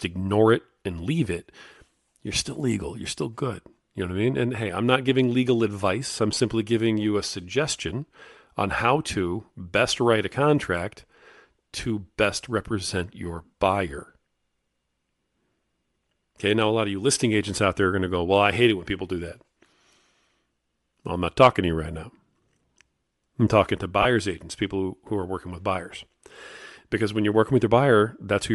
ignore it and leave it, you're still legal. You're still good. You know what I mean? And hey, I'm not giving legal advice. I'm simply giving you a suggestion on how to best write a contract to best represent your buyer. Okay, now a lot of you listing agents out there are going to go, Well, I hate it when people do that. Well, I'm not talking to you right now. I'm talking to buyer's agents, people who are working with buyers because when you're working with your buyer, that's who